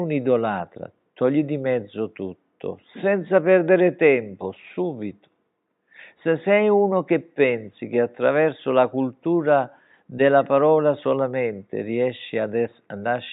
un idolatra, togli di mezzo tutto, senza perdere tempo, subito. Se sei uno che pensi che attraverso la cultura della parola solamente riesci a, es- a nascere